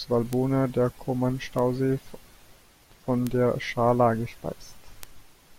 Valbona, der Koman-Stausee von der Shala gespeist.